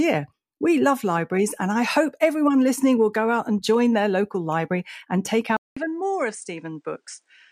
year. We love libraries, and I hope everyone listening will go out and join their local library and take out even more of Stephen's books.